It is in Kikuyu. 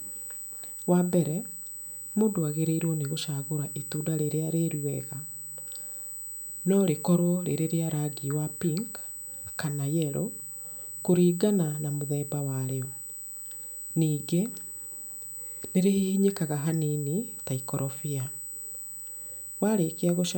Wambere, mũndũ agĩrĩirwo nĩ gũcagũra itunda rĩrĩa rĩĩru wega. Norĩkorwo rĩrĩ rĩa rangi wa pink, kana yellow, kũringana na mũthemba warĩo. Ningĩ, nĩrĩhihinyĩkaga hanini ta ikorobia. Warĩkia